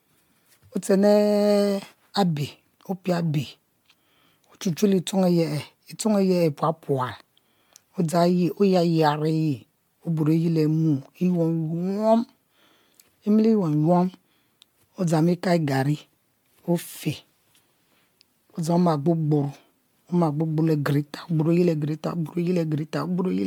octchen e abe opie abe ochuchu le e'tuong aye e' e'tuong aye e'epual pual odzang eyi oyar yar eyi odzang eyi oburo yi le ni e'yuan yuon imi liyuom yuom odzang bikan igarri ofe odzang oma gbar gbor le grete gbur e'yi le greeter gbur eyi